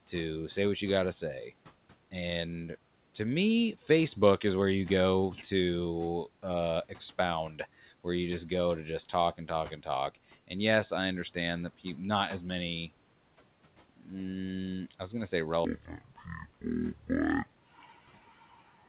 to say what you got to say. And to me, Facebook is where you go to uh, expound, where you just go to just talk and talk and talk. And yes, I understand that pe- not as many. Mm, I was gonna say relevant people, but